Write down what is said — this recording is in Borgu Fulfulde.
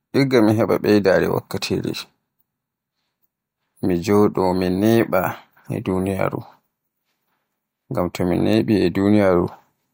igga mi heɓa ɓeydaare wakkatire. Mi joodo mi neeɓa e duniyaaru. Ngam to mi neɓi e duniyaaru